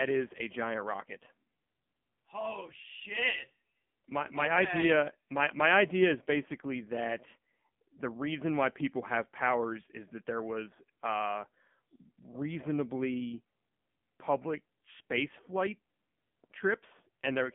is a giant rocket. Oh shit. My my okay. idea my, my idea is basically that the reason why people have powers is that there was uh, reasonably public space flight trips and there